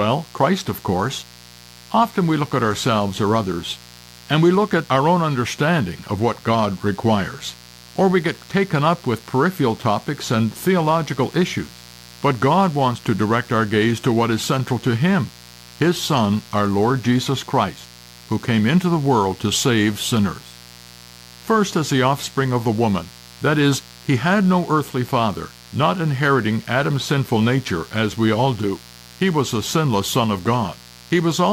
Well, Christ, of course. Often we look at ourselves or others, and we look at our own understanding of what God requires. Or we get taken up with peripheral topics and theological issues. But God wants to direct our gaze to what is central to Him, His Son, our Lord Jesus Christ, who came into the world to save sinners. First, as the offspring of the woman, that is, he had no earthly father, not inheriting Adam's sinful nature as we all do. He was a sinless son of God. He was